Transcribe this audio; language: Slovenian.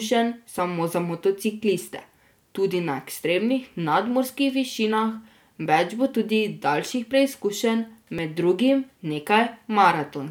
samo za motocikliste, tudi na ekstremnih nadmorskih višinah, več bo tudi daljših preizkušenj, med drugim nekaj maratonskih.